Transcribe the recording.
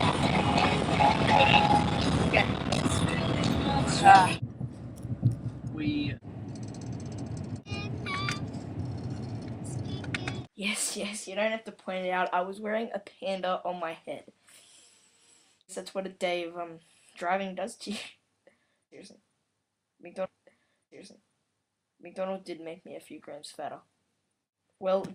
Yes, yes, you don't have to point it out. I was wearing a panda on my head. That's what a day of um, driving does to you. Seriously. McDonald did make me a few grams fatter. Well, it's